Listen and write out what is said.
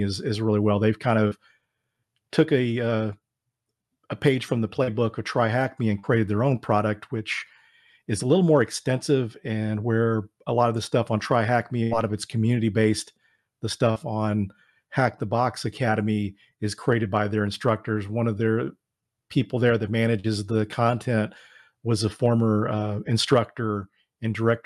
is is really well. They've kind of took a uh, a page from the playbook of Try Hack Me and created their own product, which is a little more extensive and where a lot of the stuff on Try Hack Me, a lot of it's community based. The stuff on Hack the Box Academy is created by their instructors. One of their people there that manages the content was a former uh, instructor and director